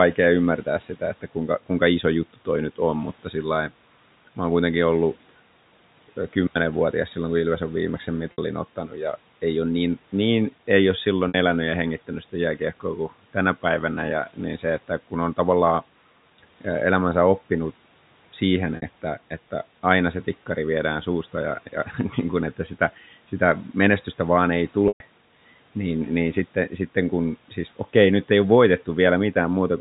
vaikea ymmärtää sitä, että kuinka, kuinka iso juttu toi nyt on, mutta sillä mä oon kuitenkin ollut kymmenenvuotias silloin, kun Ilves on viimeksi mitallin ottanut ja ei ole niin, niin, ei ole silloin elänyt ja hengittänyt sitä jääkiekkoa kuin tänä päivänä ja niin se, että kun on tavallaan elämänsä oppinut siihen, että, että aina se tikkari viedään suusta ja, ja niin kuin, että sitä, sitä menestystä vaan ei tule, niin, niin sitten, sitten kun, siis okei, nyt ei ole voitettu vielä mitään muuta